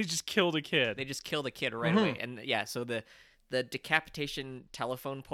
just killed a kid. They just killed a kid right mm-hmm. away. And yeah, so the the decapitation telephone